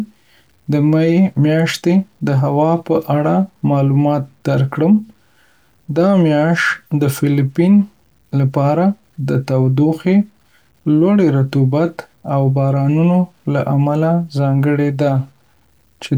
د می میاشتې د هوا په اړه معلومات درکړم. دا میاشت د فیلیپین لپاره د تودوخې، لوړې رطوبت، او بارانونو له امله ځانګړې ده، چې